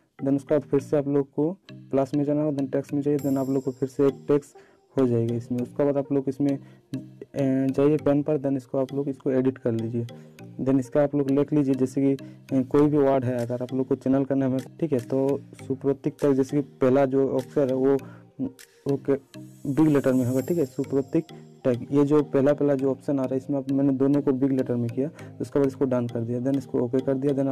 then उसके बाद फिर से आप लोग को प्लस में जाना होगा देन टैक्स में जाइए देन आप लोग को फिर से एक टैक्स हो जाएगा इसमें उसके बाद आप लोग इसमें जाइए पेन पर देन इसको आप लोग इसको एडिट कर लीजिए देन इसका आप लोग लिख लीजिए जैसे कि कोई भी वर्ड है अगर आप लोग को चैनल का नाम है ठीक है तो सुप्रतिक टैग जैसे कि पहला जो ऑप्शन है वो ओके बिग लेटर में होगा ठीक है सुप्रतिक टैग ये जो पहला पहला जो ऑप्शन आ रहा है इसमें मैंने दोनों को बिग लेटर में किया उसके बाद इसको डन कर दिया देन इसको ओके कर दिया देन